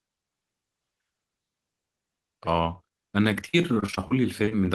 اه أنا كتير رشحولي الفيلم